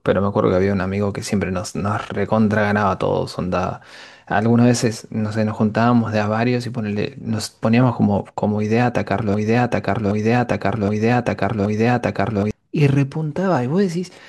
pero me acuerdo que había un amigo que siempre nos, nos recontra ganaba a todos, onda. Algunas veces, no sé, nos juntábamos de a varios y ponele, nos poníamos como, como idea atacarlo y repuntaba. Y vos decís,